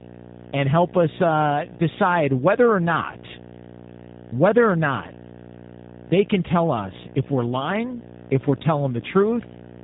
and help us uh, decide whether or not, whether or not they can tell us if we're lying, if we're telling the truth,